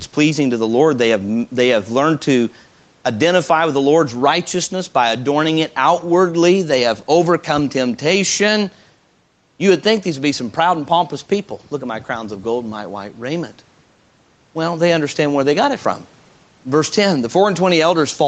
pleasing to the Lord, they have, they have learned to identify with the Lord's righteousness by adorning it outwardly. They have overcome temptation. You would think these would be some proud and pompous people. Look at my crowns of gold and my white raiment. Well, they understand where they got it from. Verse 10 The four and twenty elders fall